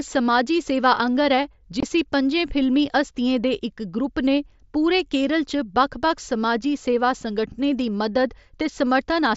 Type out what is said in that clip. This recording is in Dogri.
समाजी सेवा आंह्‌गर ऐ जिसी पं'जें फिल्मी हस्तियें दे इक ग्रुप ने पूरे केरल च बक्ख बक्ख समाजी सेवा संगठनें दी मदद ते समर्थन